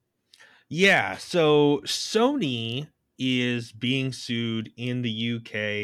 Yeah. So Sony is being sued in the UK